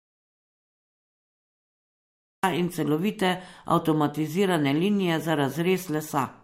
in celovite avtomatizirane linije za razrez lesa.